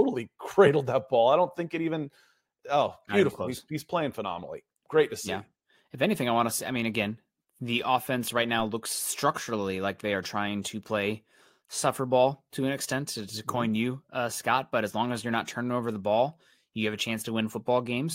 totally cradled that ball. I don't think it even. Oh, beautiful. He's, he's, playing phenomenally. Great to see. Yeah. If anything, I want to say, I mean, again, the offense right now looks structurally like they are trying to play suffer ball to an extent, to, to mm-hmm. coin you, uh, Scott. But as long as you're not turning over the ball, you have a chance to win football games.